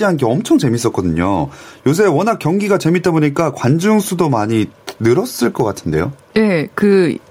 엄청 재밌었거든요. 요새 워낙 경기가 재밌다 보니까 관중 수도 많이 늘었을 것 같은데요. 예, 그